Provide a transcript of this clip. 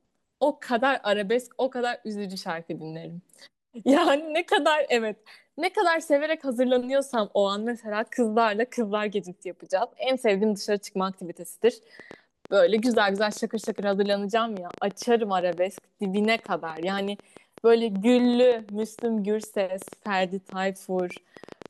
o kadar arabesk o kadar üzücü şarkı dinlerim. Yani ne kadar evet ne kadar severek hazırlanıyorsam o an mesela kızlarla kızlar gecesi yapacağız. En sevdiğim dışarı çıkma aktivitesidir. Böyle güzel güzel şakır şakır hazırlanacağım ya açarım arabesk dibine kadar. Yani böyle Güllü, Müslüm Gürses, Ferdi Tayfur